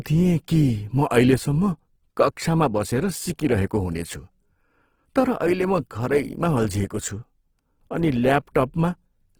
थिएँ कि म अहिलेसम्म कक्षामा बसेर सिकिरहेको हुनेछु, तर अहिले म घरैमा अल्झिएको छु अनि ल्यापटपमा